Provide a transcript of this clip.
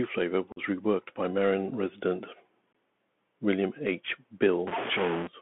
flavor was reworked by Marion resident William H. "Bill" Jones.